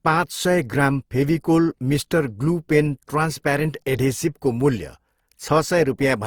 पाँच सय gram Fevicol mister glue pen transparent एढेसिभको मूल्य छ सय रुपियाँभन्दा